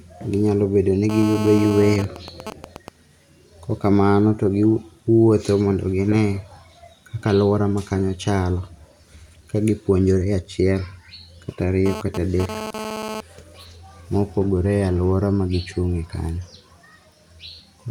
ginyalo bedo ni giyudo yweyo kaokk kamano to giwuotho mondo gine kaka alwora makanyo chalo kagipuonjore achiel kata ariyo kata adek mopogore e alwora magichungie kanyo.